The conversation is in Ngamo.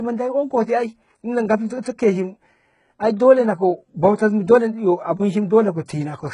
Deyi onkoti ai tin da gafito ita ke shim ai dole na ka bouteno ai abinci dole ku tenasaina yo ka